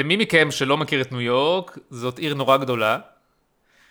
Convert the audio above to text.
מכם שלא מכיר את ניו יורק, זאת עיר נורא גדולה.